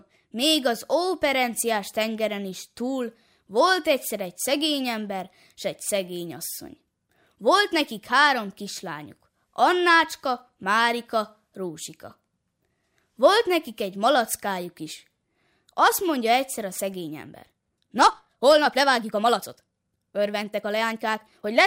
még az óperenciás tengeren is túl, volt egyszer egy szegény ember, s egy szegény asszony. Volt nekik három kislányuk, Annácska, Márika, Rózsika. Volt nekik egy malackájuk is, azt mondja egyszer a szegény ember. Na, holnap levágjuk a malacot. Örventek a leánykák, hogy lesz